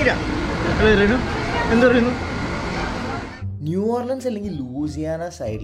എന്താ പറയുന്നു New Orleans അല്ലെങ്കിൽ ലൂസിയാന